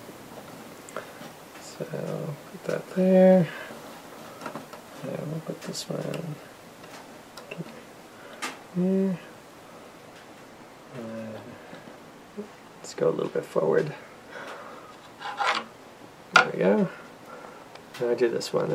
So put that there. And we'll put this one there. go a little bit forward. There we go. Now I do this one.